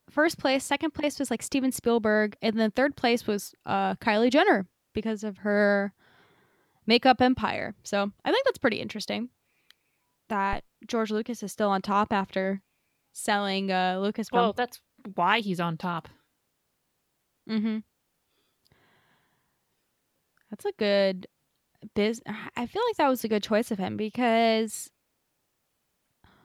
first place, second place was like Steven Spielberg, and then third place was uh, Kylie Jenner because of her makeup empire. So I think that's pretty interesting that George Lucas is still on top after selling uh, Lucas. Well, that's why he's on top. Mm-hmm. That's a good biz. I feel like that was a good choice of him because